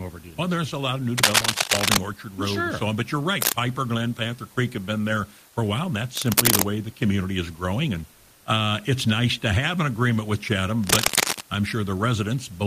overdue. Well, oh, there's a lot of new development on Spaulding Orchard Road sure. and so on. But you're right. Piper, Glen, Panther Creek have been there for a while, and that's simply the way the community is growing. And uh, it's nice to have an agreement with Chatham, but I'm sure the residents, both